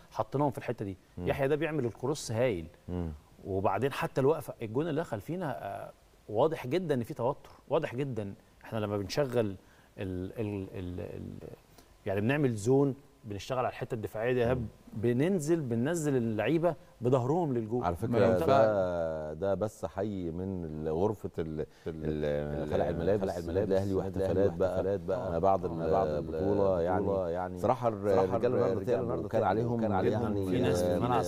حطيناهم في الحته دي يحيى ده بيعمل الكروس هايل مم. وبعدين حتى الوقفه الجون اللي دخل فينا آه، واضح جدا ان في توتر واضح جدا احنا لما بنشغل الـ الـ الـ الـ يعني بنعمل زون بنشتغل على الحته الدفاعيه دي ايهاب بننزل بننزل اللعيبه بظهرهم للجول على فكره ده ده بس حي من غرفه خلع الملابس النادي الاهلي واحتفالات بقى طبعا. ما بعد البطوله يعني صراحه الرجاله النهارده تعبوا وكان عليهم جداً. يعني في ناس في الملعب